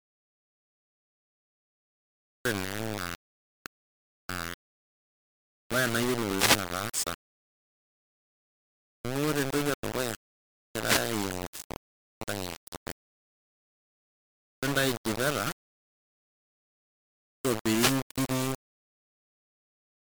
Ore naa ena, naa ebae nayiolo oleng ataasa, amu ore entoki edukuya, ore egirai ayieng'isho, nintayu iljipeta. Ore pintayu iljipeta, nitobiri nkiri